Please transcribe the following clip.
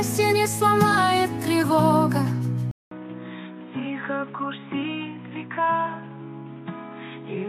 не сломает тревога, Тихо курсит река и